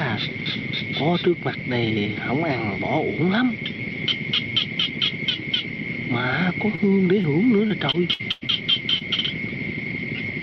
à. Có trước mặt đây không ăn bỏ uổng lắm Mà có hương để hưởng nữa là trời